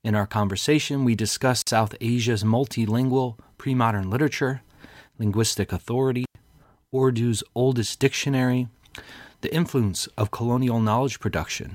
In our conversation, we discuss South Asia's multilingual pre-modern literature, linguistic authority, Urdu's oldest dictionary, the influence of colonial knowledge production,